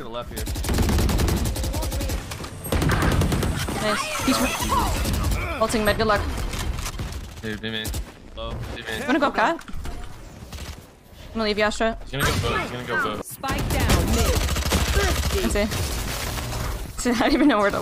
the left here. Nice. He's ulting mid. Good luck. Dude, be in. Low. Be in. You wanna go cut? I'm gonna leave Yasha. He's gonna go boat. He's gonna go boat. Spike down mid. Let's see. I don't even know where to